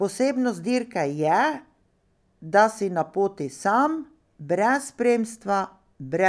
Posebnost dirke je, da si na poti sam, brez spremstva,